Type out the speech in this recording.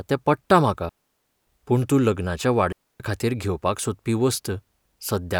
तें पट्टा म्हाका, पूण तूं लग्नाच्या वाडदिसा खातीर घेवपाक सोदपी वस्त सद्याक